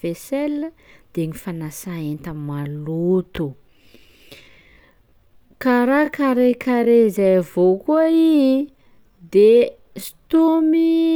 vaisselle de gny fanasa enta maloto, karaha carré carré zay avao koa i de sintomy